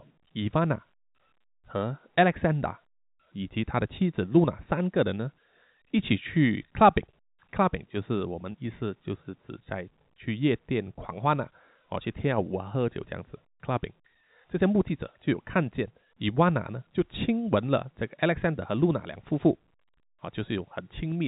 伊万娜和 Alexander 以及他的妻子露娜三个人呢，一起去 clubbing，clubbing 就是我们意思就是指在去夜店狂欢啊，哦，去跳舞啊，喝酒这样子。clubbing 这些目击者就有看见伊万娜呢，就亲吻了这个 Alexander 和露娜两夫妇，啊，就是有很亲密